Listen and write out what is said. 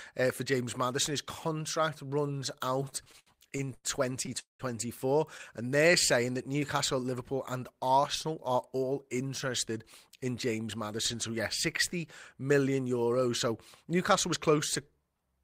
uh, for James Maddison. His contract runs out in 2024. And they're saying that Newcastle, Liverpool, and Arsenal are all interested in James Maddison. So, yeah, 60 million euros. So, Newcastle was close to